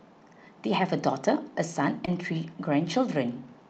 they have a daughter a son and three grandchildren